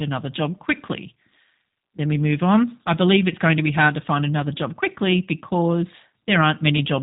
another job quickly. Then we move on. I believe it's going to be hard to find another job quickly because there aren't many jobs